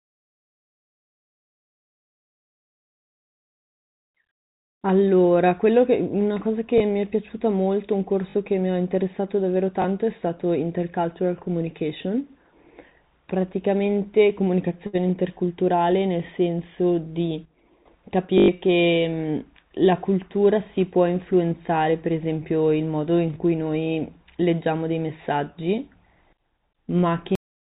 Allora, quello che- una cosa che mi è piaciuta molto, un corso che mi ha interessato davvero tanto è stato Intercultural Communication, praticamente comunicazione interculturale nel senso di capire che mh, la cultura si può influenzare, per esempio, il modo in cui noi leggiamo dei messaggi ma che realtà